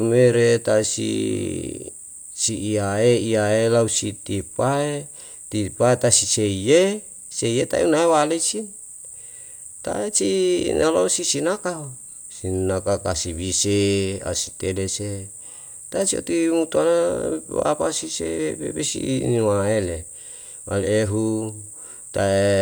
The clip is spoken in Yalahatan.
tajumere, tae si iyae iyae lau si tipae, tipae tae si seiye, seiye tae walesin, tae si nalo'o si nakao. Si naka kasibi se, asitele se, tae si otiwe umtuana lo apasi se, pepesi inua ele, waliehu tae